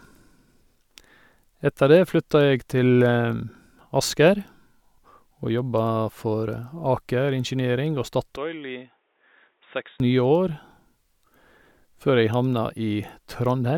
Etter det flytta jeg til Asker, og jobba for Aker Engineering og Statoil i seks nye år, før jeg havna i Trondheim.